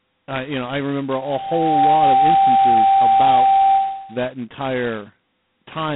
I you know I remember a whole lot of instances about that entire time